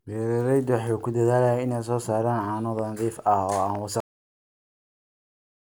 Beeraleydu waxay ku dadaalaan inay soo saaraan caano nadiif ah oo aan wasakh